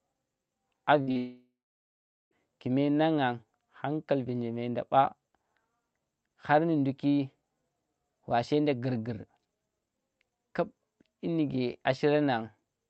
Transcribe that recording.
a vee kume ngan nan hankal nje veenda ɓa, har nu ndukki wa shenda gurgur kap yinike ashirang